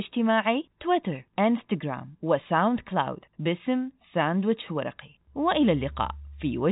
الاجتماعي تويتر، انستغرام وساوند كلاود باسم ساندويتش ورقي وإلى اللقاء في